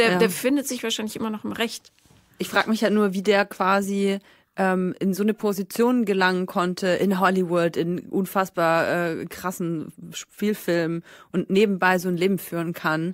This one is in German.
der, der ja. Ähm, findet sich wahrscheinlich immer noch im Recht. Ich frage mich ja halt nur, wie der quasi ähm, in so eine Position gelangen konnte in Hollywood, in unfassbar äh, krassen Spielfilmen und nebenbei so ein Leben führen kann.